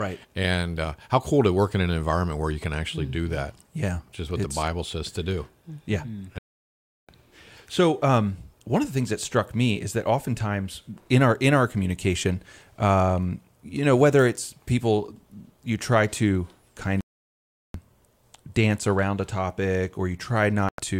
Right. And uh, how cool to work in an environment where you can actually mm. do that. Yeah. Which is what it's, the Bible says to do. Yeah, mm. yeah. So, um, one of the things that struck me is that oftentimes in our in our communication, um, you know, whether it's people you try to kind dance around a topic, or you try not to